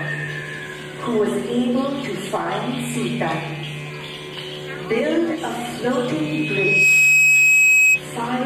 who was able to find Sita, build a floating bridge inspired